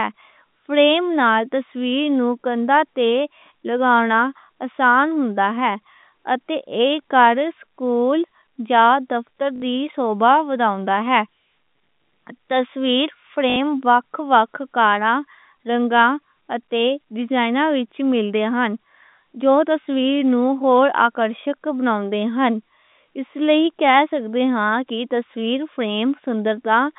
فریم نال تصویر نوں کندے تے لاؤنّا آسان ہے اتے اک سکول یا دفتر دی سجاوٹ بناؤن دا ہے۔ فریم وکھ وکھ کاراں، رنگاں اتے ڈیزائناں وِچ مل دے ہن جو تصویر نوں ہور آکَرشک بناؤندے ہن۔ اس لئی ایہ کہہ سکدے ہاں کہ تصویر فریم سندرتا